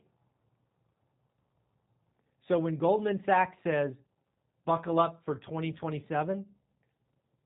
So when Goldman Sachs says, buckle up for 2027,